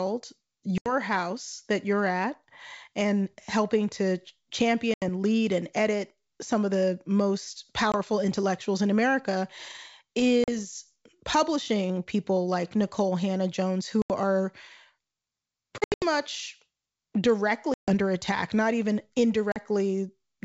world, your house that you're at, and helping to champion and lead and edit some of the most powerful intellectuals in America is publishing people like Nikole Hannah-Jones, who are pretty much directly under attack, not even indirectly,